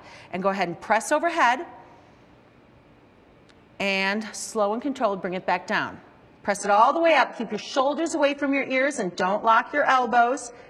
and go ahead and press overhead. And slow and controlled, bring it back down. Press it all the way up. Keep your shoulders away from your ears and don't lock your elbows,